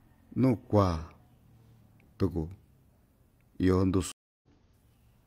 nuu kua tuku iyo ndusuꞌu.